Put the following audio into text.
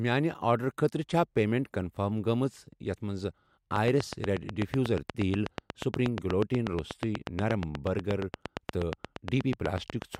میانہِ آرڈرُٕ خٲطرٕ چھا پیمیٚنٹ کنفٔرم گٔمٕژ یتھ مَنٛز آیرِس ریٖٚڈ ڈِفیوٗزر تیٖل سپرٛنٛگ گلوٗٹٕٕن روٚستٕے نرم بٔرگر تہٕ ڈی پی پلاسٹِک